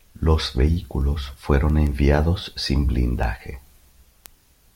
Los vehículos fueron enviados sin blindaje.